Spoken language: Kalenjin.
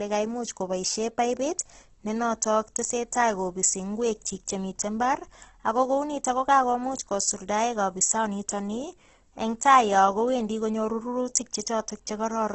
kaimuch koboisie paipit, ne notok tesetai kobisi ngwek chi chemite mbar. Ago kounitok ko kagomuch kosuldae kabisonitok ni, eng tai yo kowendi konyoru rurutik che chotok che kororon,